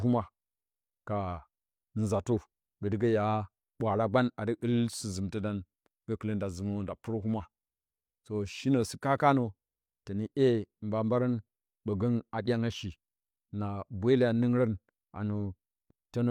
ka uzatə ɓodigə ya ɓwaara aban a dɨ ul sɨzimtɨdan gəkɨlə nda zimə nda purəhumura toh shinə sɨ kaka nə donə iye hin ba mba rən ɓogən a dyangua shi na boyile a nongrən anə tonə